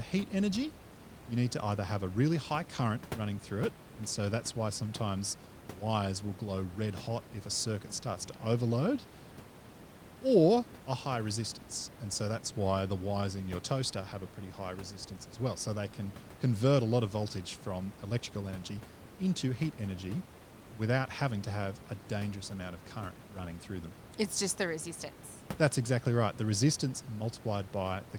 heat energy, you need to either have a really high current running through it. And so that's why sometimes wires will glow red hot if a circuit starts to mm-hmm. overload, or a high resistance. And so that's why the wires in your toaster have a pretty high resistance as well. So they can convert a lot of voltage from electrical energy into heat energy without having to have a dangerous amount of current running through them. It's just the resistance. That's exactly right. The resistance multiplied by the